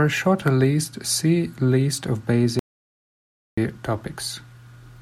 a shorter list, see List of basic topics.